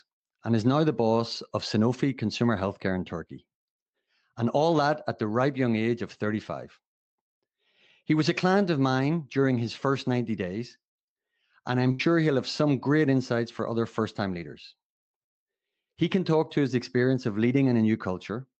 and is now the boss of Sanofi Consumer Healthcare in Turkey. And all that at the ripe young age of 35. He was a client of mine during his first 90 days, and I'm sure he'll have some great insights for other first time leaders. He can talk to his experience of leading in a new culture,